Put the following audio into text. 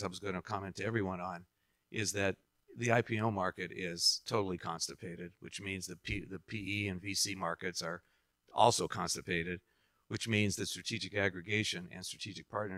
I was going to comment to everyone on is that the IPO market is totally constipated, which means the P, the PE and VC markets are also constipated, which means that strategic aggregation and strategic